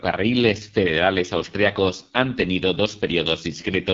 Ferrocarriles Federales Austríacos han tenido dos períodos discretos